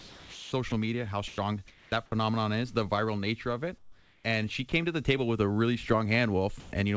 Social media, how strong that phenomenon is, the viral nature of it. And she came to the table with a really strong hand, Wolf. And you